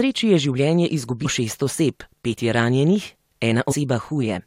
nesreči je življenje izgubilo šest oseb, pet je ranjenih, ena oseba huje.